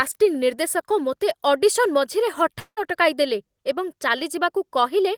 casting ନିର୍ଦ୍ଦେଶକ ମୋତେ audition ମଝିରେ ହଠାତ୍ ଅଟକାଇଦେଲେ ଏବଂ ଚାଲିଯିବାକୁ କହିଲେ,